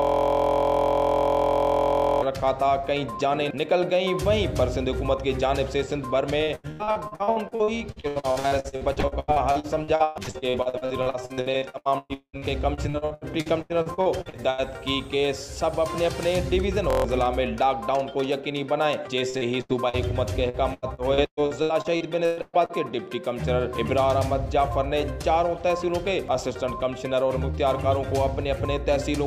وابا رکھا تھا کئی جانے نکل گئیں وہیں پر سندھ حکومت کی جانب سے سندھ بھر میں لاک ڈاؤن کو ہی کرونا وائرس سے بچاؤ کا حل سمجھا جس کے بعد وزیر اعلیٰ سندھ نے تمام ڈیویزن کے کمشنر اور ڈپٹی کمشنر کو ہدایت کی کہ سب اپنے اپنے ڈویژن ضلع میں لاک ڈاؤن کو یقینی بنائیں جیسے ہی صوبائی حکومت کے احکامات ہوئے تو ضلع شہید آباد کے ڈپٹی کمشنر عبرار احمد جعفر نے چاروں تحصیلوں کے اسسٹنٹ کمشنر اور مختار کو اپنے اپنے تحصیلوں